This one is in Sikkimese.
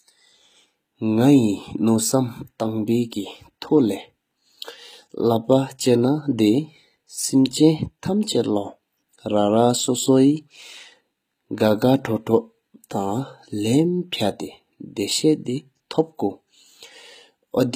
ནག་ཧེ་ནུ་སམ་ཐང་བེ་ཀེ་ཐུ་ལེ་ལབ་པ་ཆ་ན་པའི་སེམས་པ་ཆམ་ཐམ་ཆ་ལོ་རང་རང་སོ་སོ་ཧེ་དགགག་ཐོལཐོས་ཐང་ལམ་ཕྱལ་ཐེ་རྗེས་དེ་མཐོང་འོ་ཐོག་སྐུ་པར་དེ་རྗེས་ཐོབ་ཀུ་པར།